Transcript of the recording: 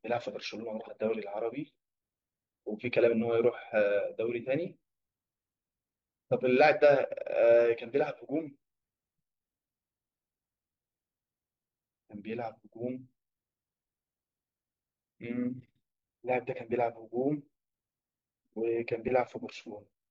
بيلعب في برشلونه وراح الدوري العربي وفي كلام ان هو يروح آه، دوري تاني طب اللاعب ده آه، كان بيلعب هجوم كان بيلعب هجوم مم. اللاعب ده كان بيلعب هجوم وكان بيلعب في برشلونة